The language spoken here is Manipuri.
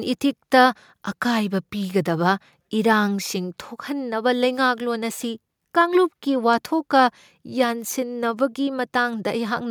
ꯏꯇꯤꯛꯇ ꯑꯀꯥꯏꯕ ꯄꯤꯒꯗꯕ ꯏꯔꯥꯡꯁꯤꯡ ꯊꯣꯛꯍꯟꯅꯕ ꯂꯩꯉꯥꯛꯂꯣꯟ ꯑꯁꯤ ꯀꯥꯡꯂꯨꯞꯀꯤ ꯋꯥꯊꯣꯛꯀ ꯌꯥꯟꯁꯤꯟꯅꯕꯒꯤ ꯃꯇꯥꯡꯗ ꯑꯩꯍꯥꯛꯅ